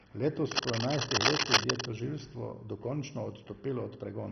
Letos, po enajstih letih, je tožilstvo dokončno odstopilo od pregona.